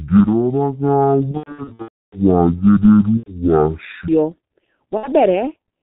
ngĩroraga wega wagĩrĩru wacio. Wambere